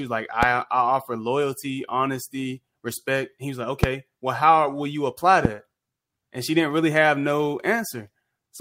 was like, I, I offer loyalty, honesty, respect. He was like, Okay, well, how will you apply that? And she didn't really have no answer. So